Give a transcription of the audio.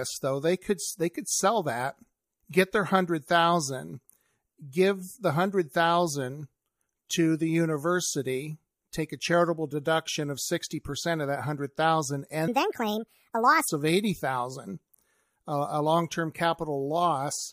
this though. They could, they could sell that, get their hundred thousand, give the hundred thousand to the university, take a charitable deduction of 60% of that hundred thousand and then claim a loss of 80,000, uh, a long-term capital loss